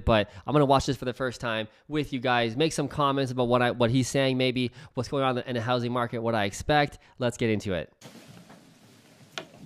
but I'm gonna watch this for the first time with you guys. Make some comments about what I what he's saying, maybe what's going on in the housing market, what I expect. Let's get into it.